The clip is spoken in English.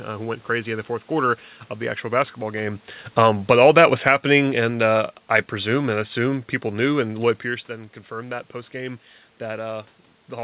uh, who went crazy in the fourth quarter of the actual basketball game. Um, but all that was happening, and uh, I presume and assume people knew, and Lloyd Pierce then confirmed that post game that uh, the